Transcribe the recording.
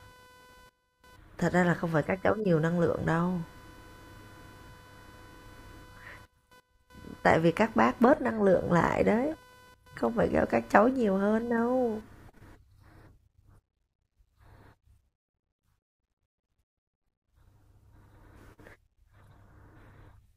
Thật ra là không phải các cháu nhiều năng lượng đâu, tại vì các bác bớt năng lượng lại đấy, không phải kêu các cháu nhiều hơn đâu.